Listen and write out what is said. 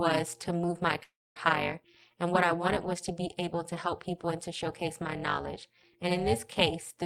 was to move my higher. And what I wanted was to be able to help people and to showcase my knowledge. And in this case, the